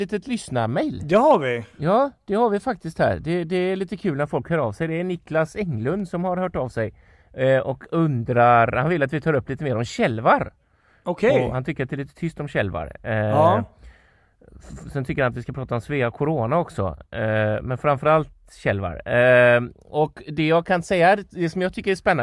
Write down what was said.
litet lyssnarmail. Det har vi. Ja, det har vi faktiskt här. Det, det är lite kul när folk hör av sig. Det är Niklas Englund som har hört av sig Eh, och undrar, han vill att vi tar upp lite mer om kälvar. Okej. Okay. Han tycker att det är lite tyst om kälvar. Eh, ja. Sen tycker han att vi ska prata om Svea Corona också, eh, men framförallt Kälvar. och det jag kan säga, det som jag tycker är spännande